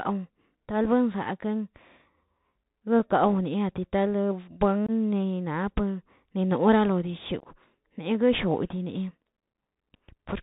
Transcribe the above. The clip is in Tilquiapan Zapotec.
talbuenzakeꞌn guekawꞌni ditale buenni na per norala diishiw, negoshowdiini porque